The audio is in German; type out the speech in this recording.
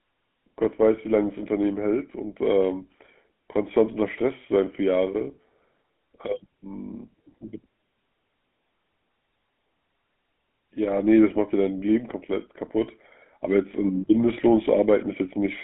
Gott weiß, wie lange das Unternehmen hält und ähm, konstant unter Stress zu sein für Jahre, ähm, ja, nee, das macht dir dein Leben komplett kaputt. Aber jetzt im Mindestlohn zu arbeiten, ist jetzt nicht,